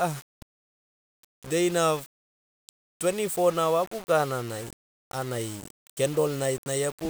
a’a deina venuai tweni foa na vabuga nana a’anana kendol nait na,